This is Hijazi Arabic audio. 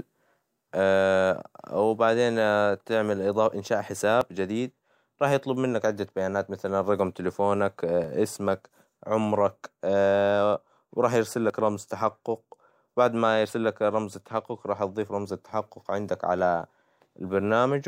، وبعدين تعمل إنشاء حساب جديد راح يطلب منك عدة بيانات مثلا رقم تلفونك أسمك عمرك وراح يرسلك رمز تحقق ، بعد ما يرسلك رمز تحقق راح تظيف رمز التحقق عندك على البرنامج